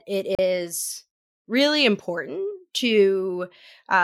it is really important to uh,